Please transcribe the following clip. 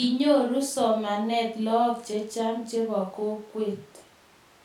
kinyoru somanet laak che chang chepo kokwet